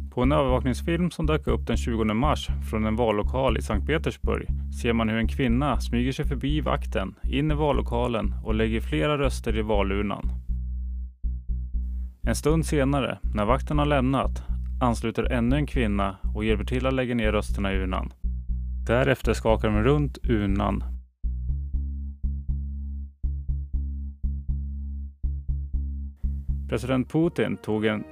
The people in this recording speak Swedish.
På en övervakningsfilm som dök upp den 20 mars från en vallokal i Sankt Petersburg ser man hur en kvinna smyger sig förbi vakten, in i vallokalen och lägger flera röster i valurnan. En stund senare, när vakten har lämnat, ansluter ännu en kvinna och hjälper till att lägga ner rösterna i urnan. Därefter skakar de runt urnan President Putin tog en